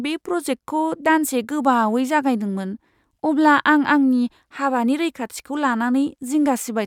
बे प्रजेक्टखौ दानसे गोबावै जागायदोंमोन, अब्ला आं आंनि हाबानि रैखाथिखौ लानानै जिंगा सिबाय